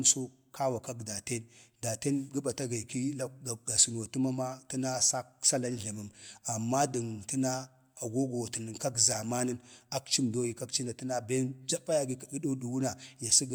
so bem be kawa kag datan bem be daten gə baki geeki lakwtan bem be ga sənvota mama təna. kwtək salan jlamən, amma dən təna agogwatənən kag zamanən akcom doo gikakci na akci təna ben japa yaye gi duuduwa na ya səgə